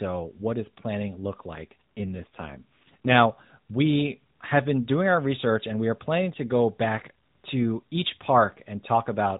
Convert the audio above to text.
so, what does planning look like in this time? Now, we have been doing our research and we are planning to go back to each park and talk about